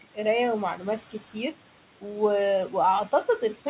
قراية ومعلومات كتير و... وأعتقد الخبرة